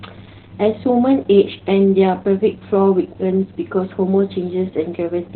as woman age and their pelvic floor weakens because of hormonal changes and gravity